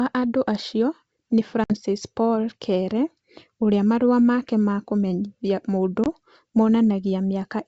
wa andũ acio nĩ Francis Paul Kerre ũrĩa marũa make ma kũmenyithia mũndũ monanagia mĩaka